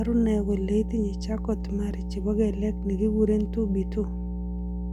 ne kole itinye Charcot Marie chepo kelek nekiguren 2b2.